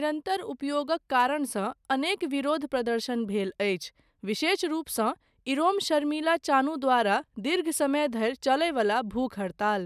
निरन्तर उपयोगक कारणसँ अनेक विरोध प्रदर्शन भेल अछि, विशेष रूपसँ इरोम शर्मिला चानू द्वारा दीर्घ समय धरि चलयवला भूख हड़ताल।